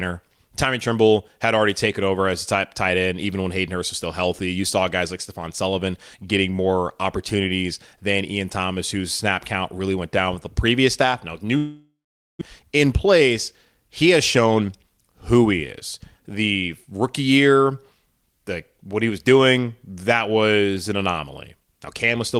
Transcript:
brainer. Tommy Tremble had already taken over as a type tight end, even when Hayden Hurst was still healthy. You saw guys like Stephen Sullivan getting more opportunities than Ian Thomas, whose snap count really went down with the previous staff. Now, new in place, he has shown who he is. The rookie year, the what he was doing, that was an anomaly. Now Cam was still